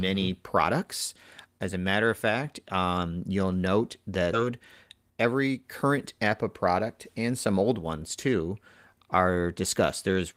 many products. As a matter of fact, um, you'll note that episode, every current APBA product and some old ones too – are discussed. There's